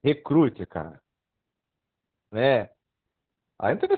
recruiter, cara, né? Aí não tem